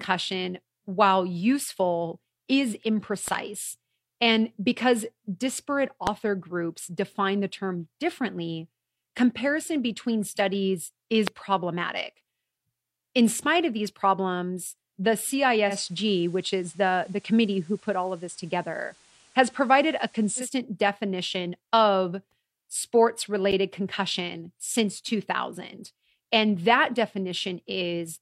concussion, while useful, is imprecise. And because disparate author groups define the term differently, comparison between studies is problematic in spite of these problems, the CISG, which is the, the committee who put all of this together, has provided a consistent definition of sports related concussion since 2000. And that definition is